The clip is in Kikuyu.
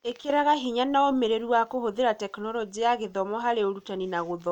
ĩkĩraga hinya na ũmĩrĩru wa kũhũthĩra Tekinoronjĩ ya Gĩthomo harĩ ũrutani na